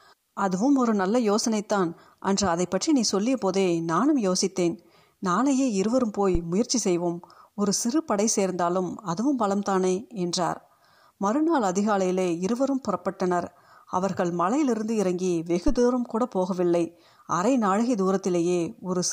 அதுவும் ஒரு நல்ல யோசனைத்தான் அன்று அதை பற்றி நீ சொல்லிய போதே நானும் யோசித்தேன் நாளையே இருவரும் போய் முயற்சி செய்வோம் ஒரு சிறு படை சேர்ந்தாலும் அதுவும் பலம்தானே என்றார் மறுநாள் அதிகாலையிலே இருவரும் புறப்பட்டனர் அவர்கள் மலையிலிருந்து இறங்கி வெகு தூரம் கூட போகவில்லை அரை நாழிகை தூரத்திலேயே ஒரு